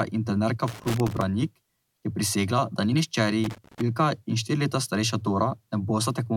in trenerka v klubu Branik, je prisegla, da njeni hčeri, Ilka in štiri leta starejša Dora, ne bosta